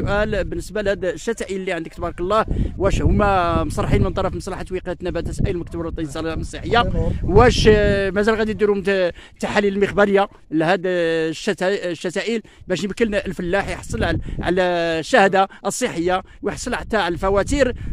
السؤال بالنسبه لهاد الشتائل اللي عندك تبارك الله واش هما مسرحين من طرف مصلحه وقايه النباتات اي المكتب الوطني للسلامه الصحيه أيوة. واش مازال غادي ديروا التحاليل المخبريه لهاد الشتائل باش يمكن الفلاح يحصل على الشهاده الصحيه ويحصل حتى على الفواتير